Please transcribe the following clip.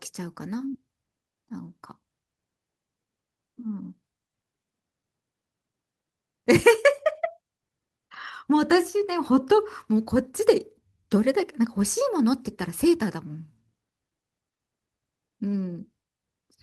着ちゃうかななんか。うん。もう私ね、ほんと、もうこっちでどれだけ、なんか欲しいものって言ったらセーターだもん。うん、